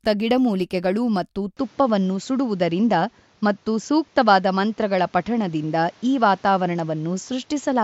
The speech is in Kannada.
ಗಿಡಮೂಲಿಕೆಗಳು ಮತ್ತು ತುಪ್ಪವನ್ನು ಸುಡುವುದರಿಂದ ಮತ್ತು ಸೂಕ್ತವಾದ ಮಂತ್ರಗಳ ಪಠಣದಿಂದ ಈ ವಾತಾವರಣವನ್ನು ಸೃಷ್ಟಿಸಲಾಗುತ್ತದೆ.